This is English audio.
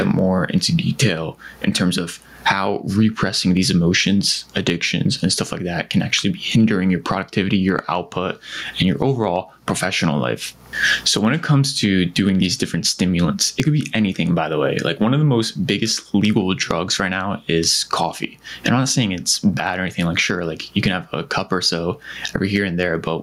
more into detail in terms of how repressing these emotions, addictions, and stuff like that can actually be hindering your productivity, your output, and your overall professional life. So when it comes to doing these different stimulants, it could be anything, by the way. Like one of the most biggest legal drugs right now is coffee. And I'm not saying it's bad or anything. Like sure, like you can have a cup or so every here and there, but